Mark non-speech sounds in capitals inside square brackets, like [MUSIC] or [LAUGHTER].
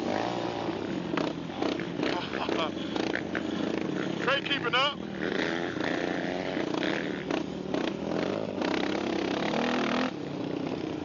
[LAUGHS] keeping up.